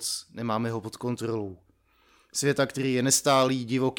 moc, nemáme ho pod kontrolou. Světa, který je nestálý,